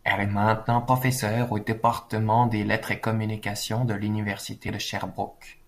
Elle est maintenant professeure au Département des lettres et communications de l'Université de Sherbrooke.